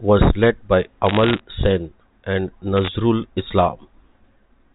was led by Amal Sen and Nazrul Islam.